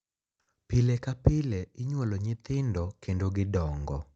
Pile ka pile inyuolo nyithindo kendo gidongo.